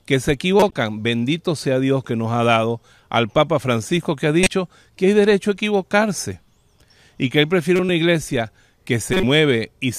que se equivocan. Bendito sea Dios que nos ha dado al Papa Francisco que ha dicho que hay derecho a equivocarse y que él prefiere una iglesia que se mueve y